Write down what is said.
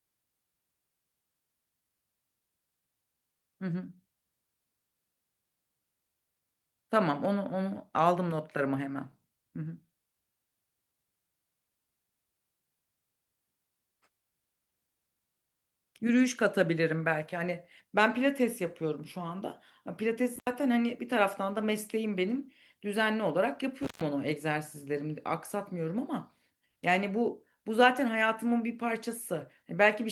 Hı hı. Tamam onu onu aldım notlarıma hemen. Hı hı. Yürüyüş katabilirim belki. Hani ben pilates yapıyorum şu anda. Pilates zaten hani bir taraftan da mesleğim benim. Düzenli olarak yapıyorum onu egzersizlerimi aksatmıyorum ama yani bu bu zaten hayatımın bir parçası. Hani Belki bir